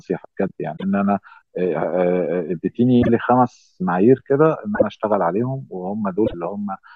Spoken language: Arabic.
النصيحة بجد يعني لأن أنا آه، آه، آه، اديتيني حوالي خمس معايير كده إن أنا أشتغل عليهم وهم دول اللي هم